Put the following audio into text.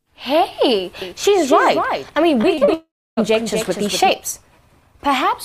Hey, she's right. I mean, we can conjectures with these shapes. Perhaps